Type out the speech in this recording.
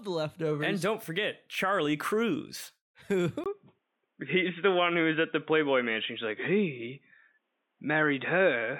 The Leftovers. And don't forget, Charlie Cruz. Who? He's the one who was at the Playboy Mansion. He's like, he married her,